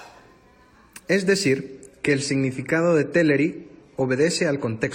Es decir, que el significado de teleri obedece al contexto.